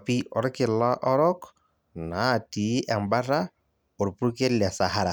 orkila orok naati embata orpukel le Sahara.